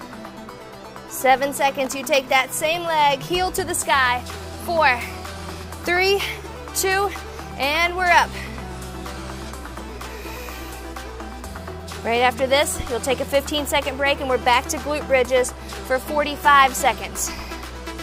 Seven seconds, you take that same leg, heel to the sky. Four, three, two, and we're up. Right after this, you'll take a 15 second break and we're back to glute bridges for 45 seconds.